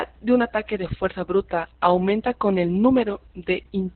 de un ataque de fuerza bruta aumenta con el número de